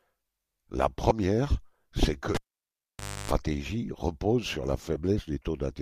La première, c’est que stratégie repose sur la faiblesse des taux d’intérêt.